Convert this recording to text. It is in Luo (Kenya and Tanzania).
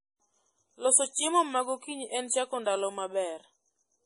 Loso chiemo magokinyi en chako ndalo maber